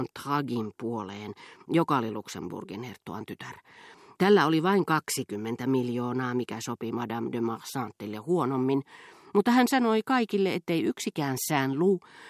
Dantragin puoleen, joka oli Luxemburgin herttuan tytär. Tällä oli vain 20 miljoonaa, mikä sopi Madame de Marsantille huonommin, mutta hän sanoi kaikille, ettei yksikään sään luu